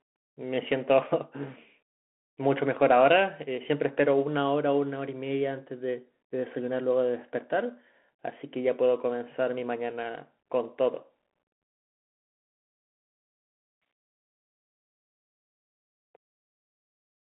me siento mucho mejor ahora. Eh, siempre espero una hora o una hora y media antes de, de desayunar luego de despertar, así que ya puedo comenzar mi mañana con todo.